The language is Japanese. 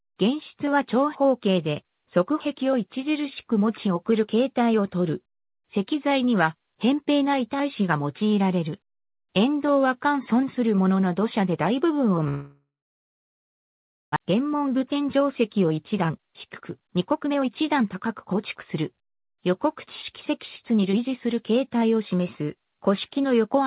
原室は長方形で、側壁を著しく持ち送る形態を取る。石材には、扁平な体子が用いられる。沿道は乾損するものの土砂で大部分を原門部天井石を一段、低く、二国目を一段高く構築する。予告知式石室に類似する形態を示す、古式の横